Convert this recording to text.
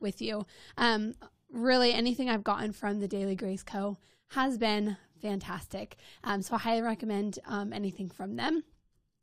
with you. Um, really anything I've gotten from the Daily Grace Co has been fantastic. Um, so I highly recommend um, anything from them.